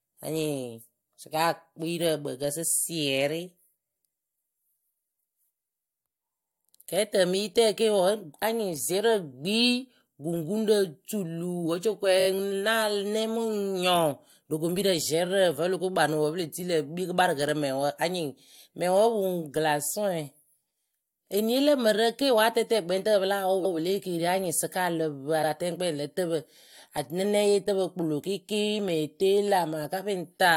anyɩŋ sɩka kpii rɨ ǝkpǝǝkǝ sɩsiɛrɩ kɛɛtǝmɨyitǝyǝ ke wǝǝ anyɩŋ ziɛrǝ gbii guŋkuŋrǝ suulu wǝ́ cɔkɔɛ náa lɛ mɨ ŋ nyɔŋ ɖokoŋpirǝ ziɛrǝ vǝ́ o lo ko kpanʊ wǝ́ pɨ le tii lǝ̈ e kpii kɨkparɨkǝ rɨ mɛŋwǝ anyɩŋ mɛŋwǝ o puŋ gɨlasɔɛ enie lǝ mǝrǝ ke wǝ́ atɛɛtɛɛkpɛŋtǝpǝ pɨ láa wʊʊ pɨ le ekeeri anyɩŋ sɩka lǝ pǝ atɛɛkpɛŋlǝtǝpǝ anɨnɛyeetǝpǝ kpɨlo kɩɩkɩ mɨŋ eteela mɨŋ akapɩŋta